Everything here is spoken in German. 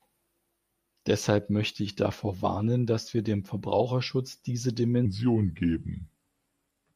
Deshalb möchte ich davor warnen, dass wir dem Verbraucherschutz diese Dimension geben.